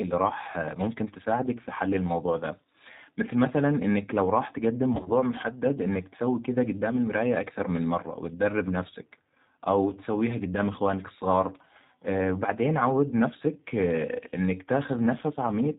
اللي راح ممكن تساعدك في حل الموضوع دا. مثل مثلاً إنك لو راح تقدم موضوع محدد إنك تسوي كذا قدام المراية أكثر من مرة وتدرب نفسك. أو تسويها قدام اخوانك الصغار. بعدين عود نفسك إنك تاخذ نفس عميق